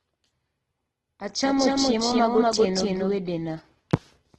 Achamo chiemo magotieno gi wedena